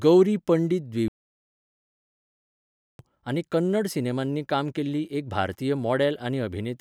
गौरी पंडित द्विवेदी आनी कन्नड सिनेमांनी काम केल्ली एक भारतीय मॉडॅल आनी अभिनेत्री.